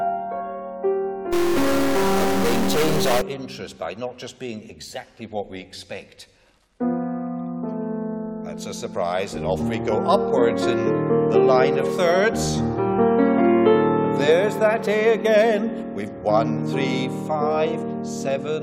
And maintains our interest by not just being exactly what we expect. That's a surprise, and off we go upwards in the line of thirds. There's that A again We've one, three, five, one, three, five, seven,